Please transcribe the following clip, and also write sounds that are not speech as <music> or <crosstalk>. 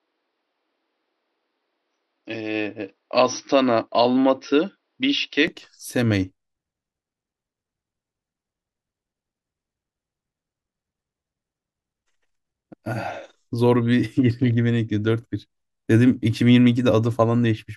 Ee, Astana, Almatı, Bişkek, Semey. Eh, Zor bir <laughs> yenilgi beni bekliyor. 4-1. Dedim 2022'de adı falan değişmiş